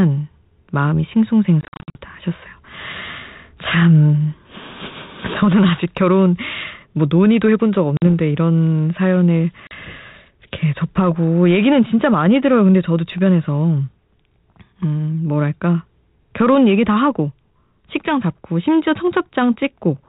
마음이 싱숭생숭합니다 하셨어요. 참 저는 아직 결혼 뭐 논의도 해본 적 없는데 이런 사연을 이렇게 접하고 얘기는 진짜 많이 들어요. 근데 저도 주변에서 음, 뭐랄까. 결혼 얘기 다 하고, 식장 잡고, 심지어 청첩장 찍고,